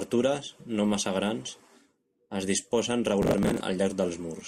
obertures, no massa grans, es disposen regularment al llarg dels murs.